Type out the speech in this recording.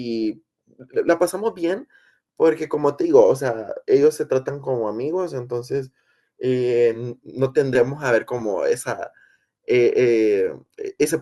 y la la pasamos bien, porque como te digo, o sea, ellos se tratan como amigos, entonces, eh, n- no tendremos a ver como esa eh, eh, e, ese